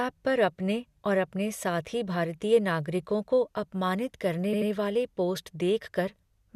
पर अपने और अपने साथी भारतीय नागरिकों को अपमानित करने वाले पोस्ट देखकर